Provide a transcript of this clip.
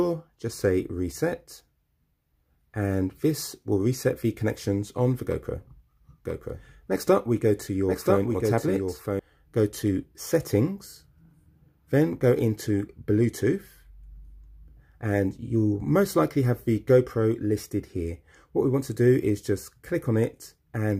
sure, just say Reset, and this will reset the connections on the GoPro. Next up, we go to your phone or tablet, go to settings, then go into Bluetooth, and you'll most likely have the GoPro listed here. What we want to do is just click on it and